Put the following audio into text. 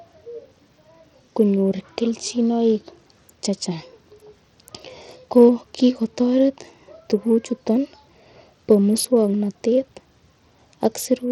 konyor kelchinoik chechang. Ko kigotoret tuguchuto bo muswoknatet ak sirutik